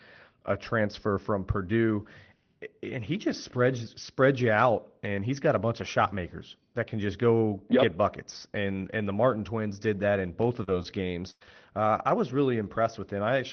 a transfer from Purdue, and he just spreads spreads you out, and he's got a bunch of shot makers that can just go yep. get buckets. And and the Martin twins did that in both of those games. Uh, I was really impressed with them. I actually